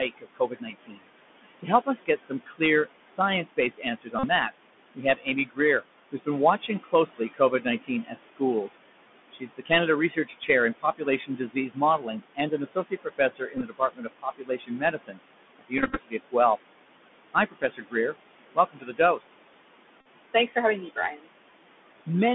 of COVID 19? To help us get some clear, science based answers on that, we have Amy Greer, who's been watching closely COVID 19 at schools. She's the Canada Research Chair in Population Disease Modeling and an Associate Professor in the Department of Population Medicine at the University of Guelph. Hi, Professor Greer. Welcome to The Dose. Thanks for having me, Brian. Many